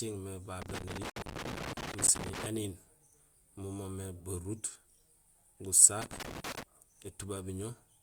ating mé babé noli muséni éniin mo moomé baruut, gusaak, étubabuño,